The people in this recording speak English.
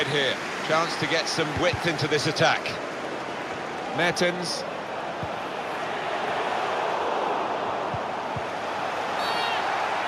here. Chance to get some width into this attack. Mertens.